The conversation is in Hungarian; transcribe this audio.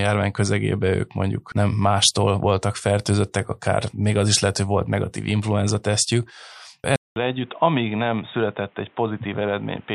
járvány közegében ők mondjuk nem mástól voltak fertőzöttek, akár még az is lehet, hogy volt negatív influenza tesztjük, ezzel együtt, amíg nem született egy pozitív eredmény